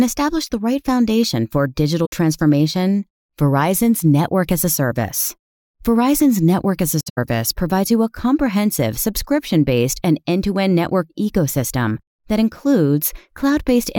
establish the right foundation for digital transformation? Verizon's Network as a Service. Verizon's Network as a Service provides you a comprehensive subscription based and end to end network ecosystem that includes cloud based